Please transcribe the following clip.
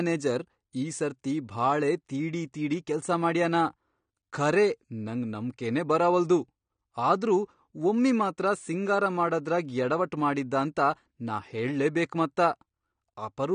Manager ಈ ಸರ್ತಿ ಭಾಳೇ ತೀಡಿ ತೀಡಿ ಕೆಲ್ಸಮಾಡ್ಯಾನ, ಖರೇ ನಂಗ್ ನಂಬ್ಕೆನೇ ಬರಾವಲ್ದು. ಆದ್ರೂ ಒಮ್ಮಿ ಮಾತ್ರ ಸಿಂಗಾರ ಮಾಡದ್ರಾಗ್ ಯಡವಟ್ ಮಾಡಿದ್ದಾಂತ ನಾ ಹೇಳ್ಲೇ ಬೇಕ್ ಮತ್ತ.